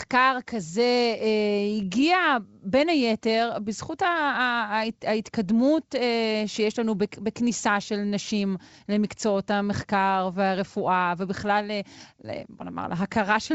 מחקר כזה אה, הגיע, בין היתר, בזכות ההתקדמות אה, שיש לנו בכניסה של נשים למקצועות המחקר והרפואה, ובכלל, אה, בוא נאמר, להכרה של